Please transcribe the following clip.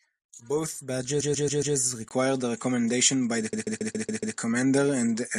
Both badges required a recommendation by the commander and a